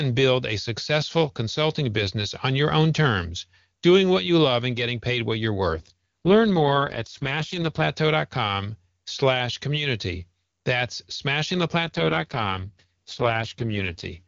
can build a successful consulting business on your own terms, doing what you love and getting paid what you're worth. Learn more at smashingtheplateau.com slash community. That's smashingtheplateau.com slash community.